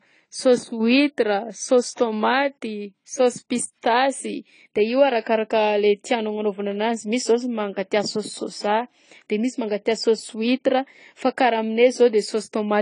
saosy huitre, saosy tômaty, saosy pistasy, de io arakaraka le tianao agnanaovana anazy, misy zao s- mankatia saosy soja, de misy mankatia saosy huitre a, fa karaha aminay zao de saosy tômaty